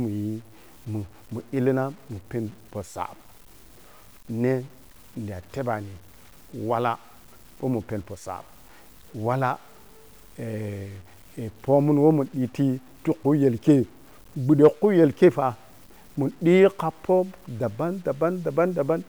munyi, mun-muniillina mun pɛni poh sab nne niƌa tebani wala woh mun peni poh sab wala poh mun woh mundibii tukkhyel kei ɓudde khuyel kei fa mun ƌigi kha poh dabam dabam-dabam-dabam